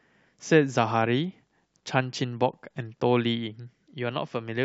Said Zahari Chan Chin Bock and Toh Liying you are not familiar